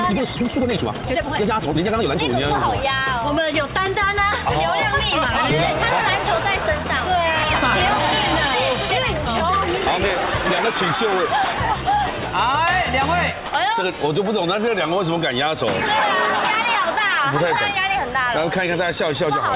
刚你不能输输过那一组啊！绝对不会。要压走人家刚刚有篮球，我们不好压哦。我们有丹丹呢，有亮亮嘛，他的篮球在身上。对，量密的，有点球 OK，两个请就位。哎，两位，这个我就不懂，那这两个为什么敢压走？对啊，压力好大。不太敢，压力很大然后看一看大家笑一笑就好了，